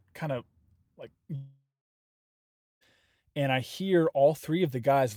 kind of like And I hear all three of the guys